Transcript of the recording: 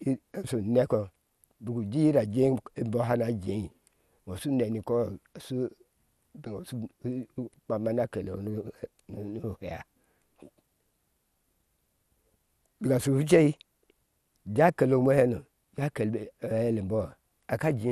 asho ninekɔɔ buk uji yir jea bɔɔ ha na jea tɔɔ shu ɛnɛ maɔɔ shi kpama na kele iŋo kpeya bika shu ewai uje a kele oŋwe hana na kele a hɛɛile bɔɔ aka jɛɛ